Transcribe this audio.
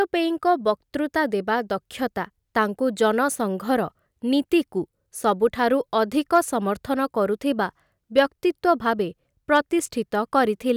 ବାଜପେୟୀଙ୍କ ବକ୍ତୃତା ଦେବା ଦକ୍ଷତା ତାଙ୍କୁ ଜନ ସଙ୍ଘର ନୀତିକୁ ସବୁଠାରୁ ଅଧିକ ସମର୍ଥନ କରୁଥିବା ବ୍ୟକ୍ତିତ୍ୱ ଭାବେ ପ୍ରତିଷ୍ଠିତ କରିଥିଲା